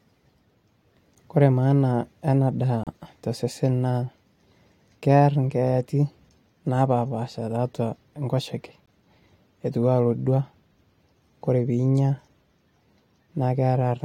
Kore maana ena ndaa tosesen naa kewr inkeyati naapashapasha tiatua Enkoshoke eitu aa olodua naa ore pee inya naa keeraa